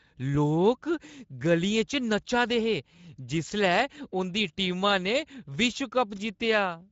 लोक ग'लियें च नच्चा दे हे जिसलै उंʼदी टीमा ने विश्व कप जित्तेआ